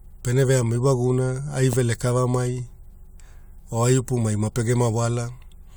wala